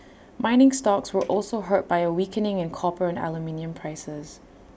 mining stocks were also hurt by A weakening in copper and aluminium prices